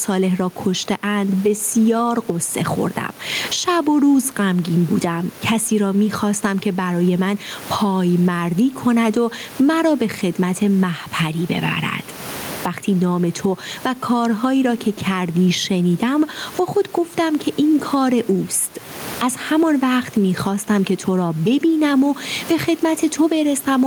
صالح را کشته اند بسیار قصه خوردم شب و روز غمگین بودم کسی را میخواستم که برای من پای مردی کند و مرا به خدمت محپری ببرد وقتی نام تو و کارهایی را که کردی شنیدم با خود گفتم که این کار اوست از همان وقت میخواستم که تو را ببینم و به خدمت تو برسم و